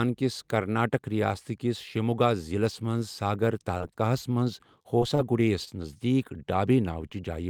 کِس کرناٹَک رِیاست کِس شیموگا ضِلعس منٛزساگر تالكاہس منٛز ہوساگڈےیَس نزدیٖک ڈابے ناو چہِ جایہ